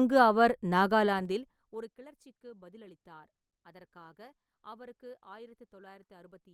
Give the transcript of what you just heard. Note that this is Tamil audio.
அங்கு அவர் நாகாலாந்தில் ஒரு கிளர்ச்சிக்கு பதிலளித்தார், அதற்காக அவருக்கு ஆயிரத்து தொள்ளாயிரத்து அறுபத்தி